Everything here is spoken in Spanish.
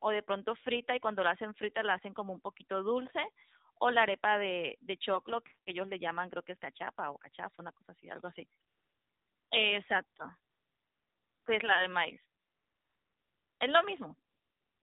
o de pronto frita, y cuando la hacen frita la hacen como un poquito dulce, o la arepa de de choclo, que ellos le llaman, creo que es cachapa o cachafa, una cosa así, algo así. Exacto, que es la de maíz. Es lo mismo.